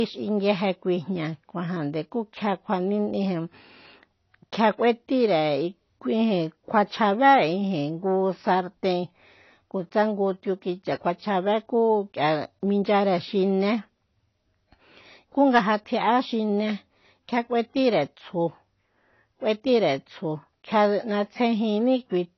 kix'i nguije kui jña kuajande ku kjia- kjia k'uetire kjua luachjabé ngu sarten kutsa ngu tiukicha kuachjabe ku k'ia minchyare xiné kunga ja tji'a xine kjia k'uetíre tsu- k'uetíre tsju kjia n'astjejíní kui